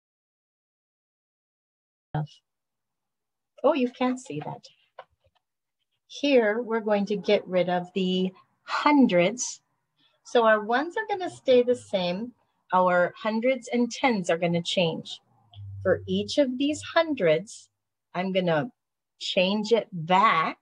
of? Oh, you can't see that. Here, we're going to get rid of the hundreds. So our ones are going to stay the same. Our hundreds and tens are going to change. For each of these hundreds, I'm going to change it back